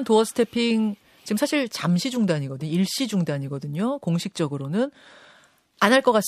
도어 스태핑 지금 사실 잠시 중단이거든요. 일시 중단이거든요. 공식적으로는 안 할 것